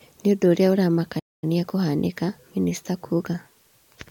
Nĩ ũndũ ũrĩa ũramakania kũhanĩka", Minista kuuga.